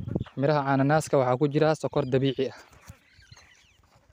Miraha cananaaska waxaa ku jira sonkor dabiici ah.